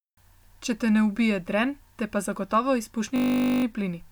Če te ne ubije dren, te pa zagotovo izpušni plini.